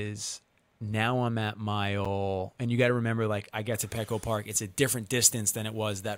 is now I'm at mile, and you got to remember, like I get to Petco Park, it's a different distance than it was that